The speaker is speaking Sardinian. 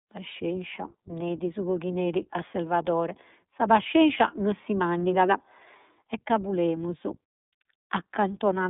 Pascenscia, neit su coghineri a Salvadore, sa pascenscia non si mandigat, e cabulemus accantonamentu